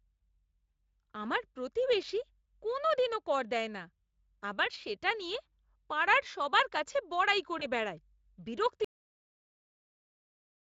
আমার প্রতিবেশী কোনওদিনও কর দেয় না, আবার সেটা নিয়ে পাড়ার সবার কাছে বড়াই করে বেড়ায়। বিরক্তিকর